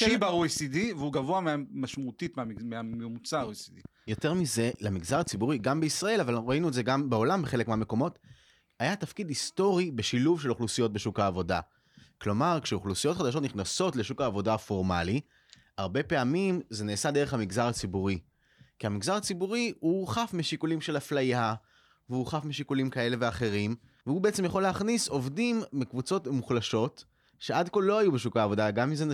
של... הוא השלישי ב-OECD, והוא גבוה משמעותית מהממוצע ה-OECD. יותר מזה, למגזר הציבורי, גם בישראל, אבל ראינו את זה גם בעולם בחלק מהמקומות, היה תפקיד היסטורי בשילוב של אוכלוסיות בשוק העבודה. כלומר, כשאוכלוסיות חדשות נכנסות לשוק העבודה הפורמלי, הרבה פעמים זה נעשה דרך המגזר הציבורי. כי המגזר הציבורי הוא חף משיקולים של אפליה, והוא חף משיקולים כאלה ואחרים, והוא בעצם יכול להכניס עובדים מקבוצות מוחלשות שעד כה לא היו בשוק העבודה, גם אם זה